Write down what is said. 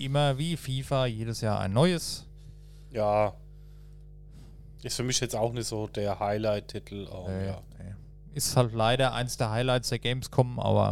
immer, wie FIFA, jedes Jahr ein neues. Ja. Ist für mich jetzt auch nicht so der Highlight-Titel. Nee, ja. Ist halt leider eins der Highlights der Gamescom, aber